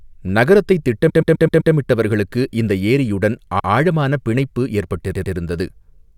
நகரத்தைத் திட்டமிட்டவர்களுக்கு இந்த ஏரியுடன் ஆழமான பிணைப்பு ஏற்பட்டிருந்தது.